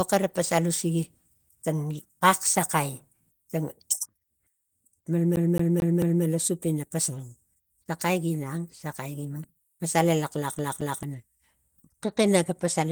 xara pasal usigi tang xax saxai tang malmal a sup ina pasa saxai gi nang saxai gi ma pasal elaxlax xaxina ga pasal